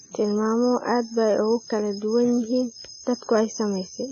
Tilmaamuhu aad bay ugu kala duwan yihiin dadka ay saamaysay.